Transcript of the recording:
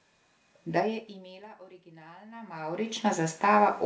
Da je imela originalna mavrična zastava